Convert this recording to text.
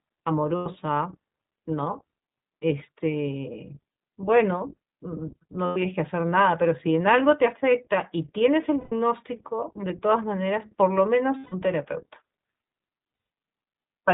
amorosa, ¿no? este, bueno, mm, no tienes que hacer nada, pero si en algo te afecta y tienes el diagnóstico, de todas maneras, por lo menos un terapeuta,